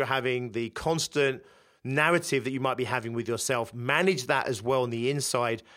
you're having, the constant narrative that you might be having with yourself. Manage that as well on the inside.